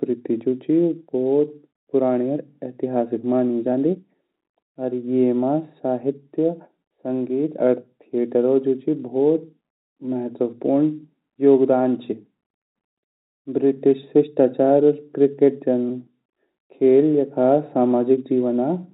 जु ची उ भोत पुराणी अर ऐतिहासिक मानी जांदी अर ये मा साहित्य, संगीत अर थिएटरो जु ची भोत महतवपूर्ण योगदान ची ब्रिटिश शिस्टाचार अर क्रिकेट जन खेल यखा सामाजिक जीवना